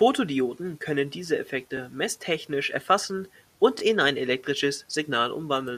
Photodioden können diese Effekte messtechnisch erfassen und in ein elektrisches Signal umwandeln.